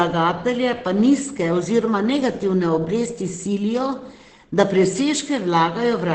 vlagatelje pa nizke oziroma negativne obresti silijo, da presežke vlagajo v